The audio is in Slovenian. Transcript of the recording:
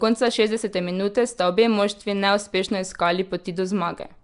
konca šestdesete minute sta obe moštvi neuspešno iskali poti do zmage.